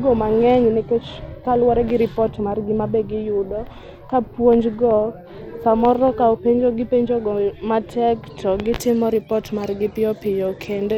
mangeny nikech kaluore gi ripot margi maber giyudo ka puonj go samoro ka openjo gi penjo go mapek to gitimo ripot margi piyo piyo kendo